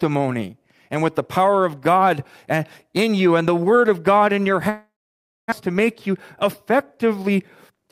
testimony and with the power of God in you and the word of God in your to make you effectively